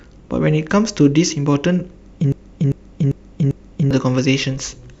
but when IT comes to this most important the conversations